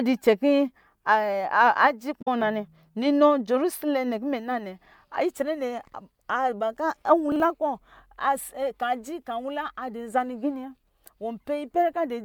adicɛ ki aji nanɛ, ninɔ jɔrisɛlɛ nɛ kin mɛ nanɛ icɛnɛ bakɔ̄ nwala kɔ̄ kaji kan nwala adi nza ni giniwa, wɔ pɔ ipɛrɛ ka di